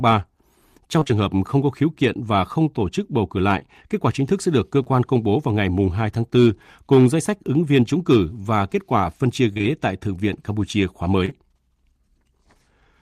3. Trong trường hợp không có khiếu kiện và không tổ chức bầu cử lại, kết quả chính thức sẽ được cơ quan công bố vào ngày mùng 2 tháng 4 cùng danh sách ứng viên trúng cử và kết quả phân chia ghế tại Thượng viện Campuchia khóa mới.